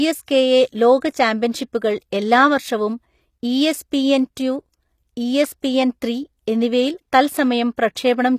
സ് കെ എ ലോക ചാമ്പ്യൻഷിപ്പുകൾ എല്ലാ വർഷവും ഇഎസ്പിഎൻ റ്റു, ഇഎസ്പിഎൻ ത്രീ എന്നിവയിൽ തത്സമയം പ്രക്ഷേപണം